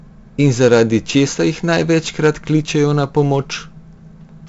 In zaradi česa jih največkrat kličejo na pomoč?